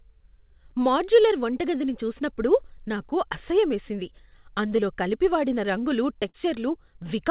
Modular వంటగదిని చూసినప్పుడు నాకు అసహ్యమేసింది. అందులో కలిపి వాడిన రంగులు, టెక్స్చర్లు